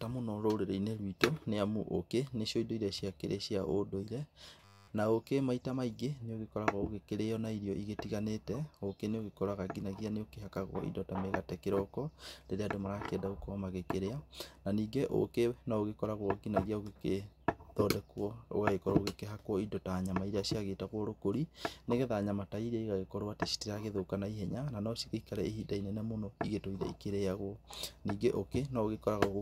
mũno rũrĩrĩ-inĩ rwitũ nĩ amu ũkĩ nĩcio indo irĩa ciakĩrĩ cia ũndũire. Na ũkĩ maita maingĩ nĩ ũgĩkoragwo ũgĩkĩrĩo na irio igitiganĩte. Ũkĩ nĩ ũgĩkoraga nginyagia nĩ ũkĩhakagwo indo ta mĩgate kĩroko, rĩrĩa andũ marakĩenda gũkorwo magĩkĩrĩa. Na ningĩ ũkĩ no ũgĩkoragwo nginyagia ũgĩgĩthondekwo ũgagĩkorwo ũgĩkĩhakwo ta nyama irĩa ciegĩtagwo rũkũri nĩgetha nyama ta irĩa ĩgagĩkorwo atĩ itiragĩthũka naihenya na no cigĩikare ihinda inene mũno igĩtũire igĩkĩrĩagwo. Ningĩ ũkĩ no ũgĩkoragwo